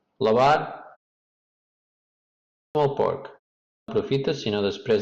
L'avar com el porc, aprofita sinó després